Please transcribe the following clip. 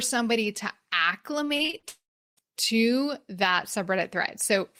somebody to acclimate to that subreddit thread. So